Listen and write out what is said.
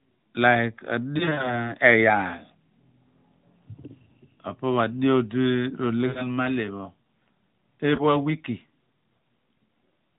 like adio eyoal opo pho dio di ro le mahle pho ephua awit